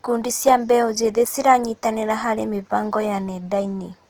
Ikundi cia mbeũ njĩthĩ ciranyitanĩra harĩ mĩbango ya nenda-inĩ.